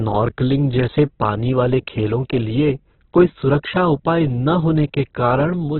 snorkelling जैसे पानी वाले खेलों के लिए कोई सुरक्षा उपाय न होने के कारण